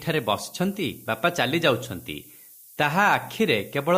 ଏହିଠାରେ ବସିଛନ୍ତି, ବାପା ଚାଲି ଯାଉଛନ୍ତି, ତାହା ଆଖିରେ କେବଳ